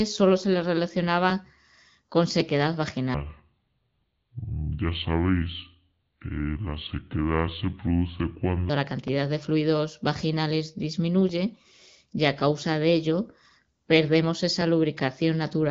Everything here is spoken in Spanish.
solo se le relacionaba con sequedad vaginal. Mm, ya sabéis, eh, la sequedad se produce cuando la cantidad de fluidos vaginales disminuye y a causa de ello perdemos esa lubricación natural que tenemos las mujeres.